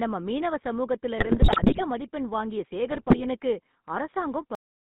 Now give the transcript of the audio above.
நம்ம மீனவ சமூகத்துல இருந்து அதிக மதிப்பெண் வாங்கிய சேகர் பையனுக்கு அரசாங்கம்